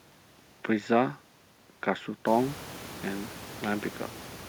Pretzel Katsudon and Lime Pickle